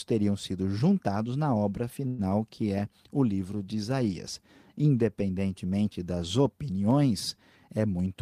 teriam sido juntados na obra final, que é o livro de Isaías. Independentemente das opiniões, é muito